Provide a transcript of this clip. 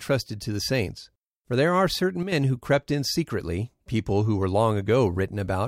entrusted to the saints. For there are certain men who crept in secretly, people who were long ago written about